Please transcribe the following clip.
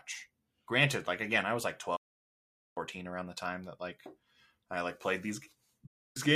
Granted, like again, I was like 12, 14 around the time that like I like played these these